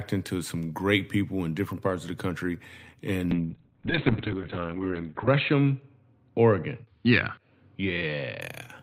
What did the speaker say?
to some great people in different parts of the country. And this in particular time, we were in Gresham, Oregon. Yeah. Yeah.